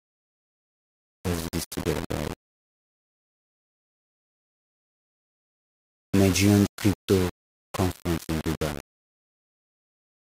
Let's do this together, guys. Nigerian crypto conference in Dubai.